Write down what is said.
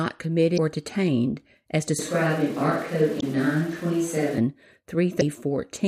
not committed or detained as described in Ark. Code 927 330A14.